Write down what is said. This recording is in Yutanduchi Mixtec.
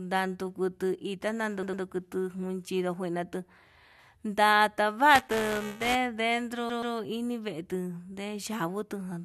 nandukutu itá nandukutu uun chindó natuu, ndatavatu nde dentro ini vee tuu ndeyanjutu